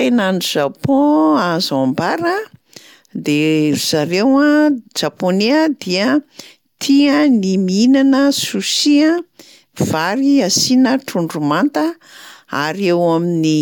any Japon azo ambara de ry zareo a japoney a dia tia ny mihinana sushi a: vary asiana trondro manta; ary eo amin'ny